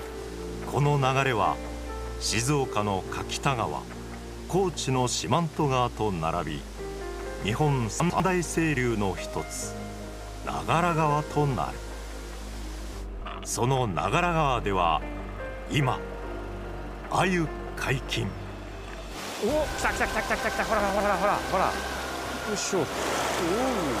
この流れは静岡の柿田川高知の四万十川と並び日本三大清流の一つ長良川となるその長良川では今鮎解禁お来た来た来た来た来たほらほらほらほらほらよいしょおお